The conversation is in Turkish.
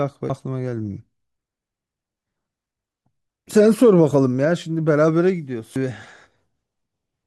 yak aklıma gelmiyor. Sen sor bakalım ya şimdi berabere gidiyoruz. bir